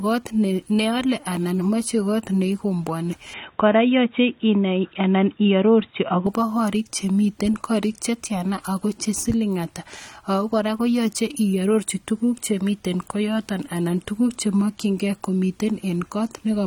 kot ne ole anan moche got ne igombwoni. Kora yoche inai anan iororji agobo korik chemiten, korik che tyana ago che siling ata, ago kora ko yoche iororji tuguk che miten koyotn anan tuguk chemokin ge komiten en kot